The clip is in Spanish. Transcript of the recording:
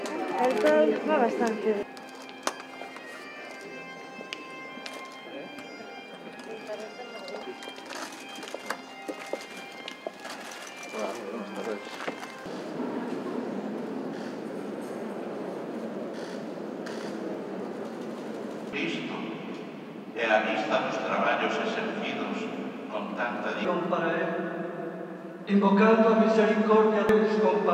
El sol va bastante Listo. he vista los trabajos exercidos con tanta dignidade. invocando a misericordia de Deus compasivo